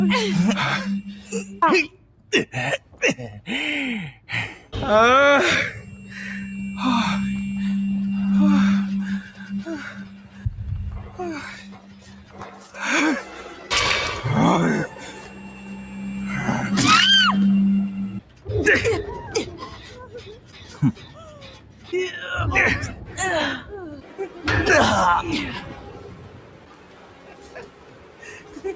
Hey!